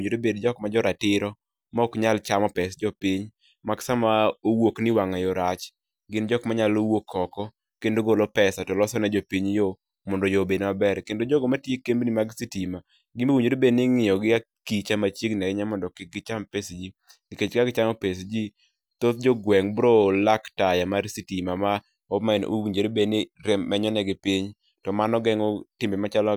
owinjore obed jo ratiro maok nyalo chamo pes jopiny ma sama owuok ni wangayo rach, gin jokma nyalo wuok oko kendo golo pesa to loso ne jopiny yo mondo yoo mondo yoo obed maber. Kendo jogo matiyo e kembni mag sitima, gin owinjo obed ni ingiyogi akicha machiegni ahinya mondo kik gicham pes jii nikech ka gichamo pes jii ,thoth jogweng biro lack taya mar stima ma owinjore obedni menyo negi piny to mano gengo machalo